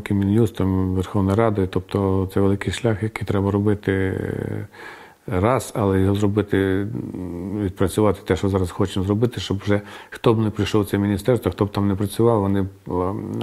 Мін'юстом, Верховною Радою. Тобто це великий шлях, який треба робити. Е, раз, але його зробити, відпрацювати те, що зараз хочемо зробити, щоб вже хто б не прийшов в це міністерство, хто б там не працював, вони